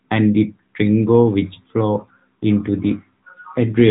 and the Trigno which flow into the Adriatic.